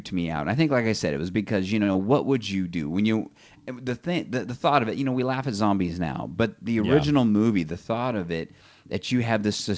me out. I think, like I said, it was because you know what would you do when you the thing the, the thought of it. You know, we laugh at zombies now, but the original yeah. movie, the thought of it that you have this this